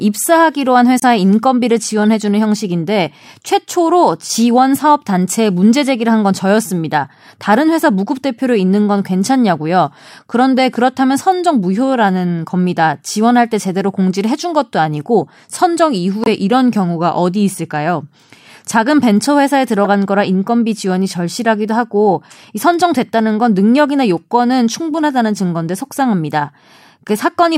입사하기로 한 회사의 인건비를 지원해주는 형식인데 최초로 지원 사업 단체에 문제 제기를 한 건 저였습니다. 다른 회사 무급 대표로 있는 건 괜찮냐고요. 그런데 그렇다면 선정 무효라는 겁니다. 지원할 때 제대로 공지를 해준 것도 아니고 선정 이후에 이런 경우가 어디 있을까요? 작은 벤처 회사에 들어간 거라 인건비 지원이 절실하기도 하고 선정됐다는 건 능력이나 요건은 충분하다는 증거인데 속상합니다. 그 사건이